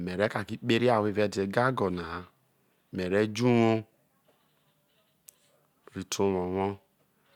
me̠ re̠ kake kpoho eria evao e̠de̠ egago na ha me̠re̠ jo̠ uwou rite owowo